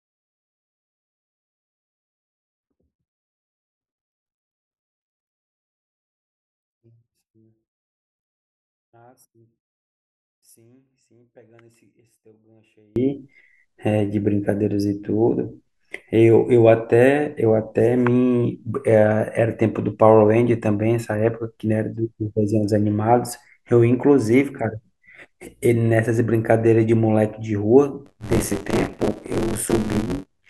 sim. Ah, sim, sim, sim, pegando esse, esse teu gancho aí, é, de brincadeiras e tudo. Eu, eu até, eu até me, eh, era tempo do Power Ranger também, essa época que né, era do- dos desenhos animados. Eu, inclusive, cara, e nessas brincadeiras de moleque de rua desse tempo, eu subi,